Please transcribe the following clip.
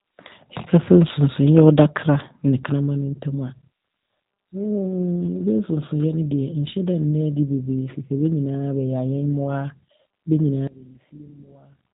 Bɛkasɛ nsonsonoeɛ a ɔda kra ne kramane ntam a bɛ nsonsonoeɛ he deɛ nhyɛ da nna adi beberee efirisɛ benyinaa bɛyɛ ayɛmmoa. Benyinaa bɛyɛ fie mmoa